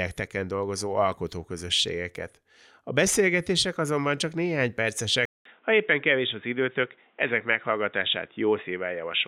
projekteken dolgozó alkotóközösségeket. A beszélgetések azonban csak néhány percesek, ha éppen kevés az időtök, ezek meghallgatását jó szívvel javasoljuk.